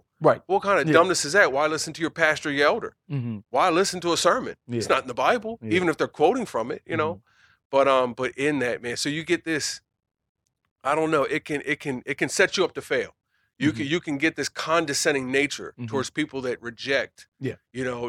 Right. What kind of yeah. dumbness is that? Why listen to your pastor, your elder? Mm-hmm. Why listen to a sermon? Yeah. It's not in the Bible, yeah. even if they're quoting from it, you mm-hmm. know. But um, but in that man, so you get this. I don't know. It can it can it can set you up to fail. You can mm-hmm. you can get this condescending nature mm-hmm. towards people that reject, yeah. you know,